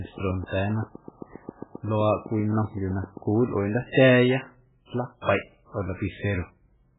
meistro nda̱a̱na. Luaaꞌ cwii nnom yuu na cwiwilꞌueeꞌndyo̱tya̱a̱ya lapeiꞌ oo lapicero.